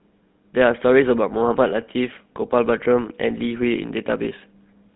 there are stories about Mohamed Latiff Gopal and Lee Hui in database